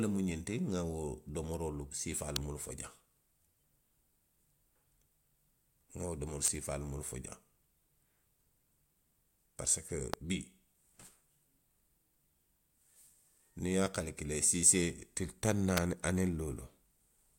lemu ňiŋ ti nŋa wo domoroolu siifaalu milu fo jaŋ. Nŋa wo domori siifaalu milu fo jaŋ. Parisiko bii niŋ i ye a kalikilee siiseetili taŋ naani aniŋ luulu,